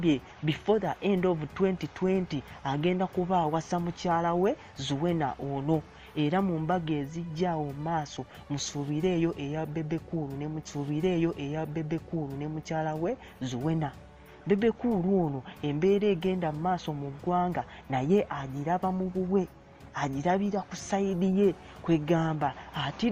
before the end of 2020 agenda kuba awasa mukyala we zuwena ono era mu mbaga ezijjawo maaso musuubireeyo eya bebekuulu ne mukyala we zuwena bebekuulu ono embeera egenda mu maaso mu ggwanga naye agiraba mu buwe agirabira ku sayidi ye kwegamba